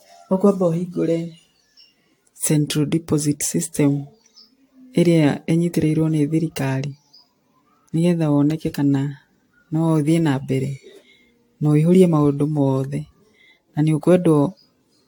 Ũkũamba ũhingũre Central Deposit System ĩrĩa ĩnyitĩrĩirwo nĩ thirikari nĩ getha woneke kana no ũthiĩ na mbere na wĩihũrie maũndũ mothe na nĩũkwendwo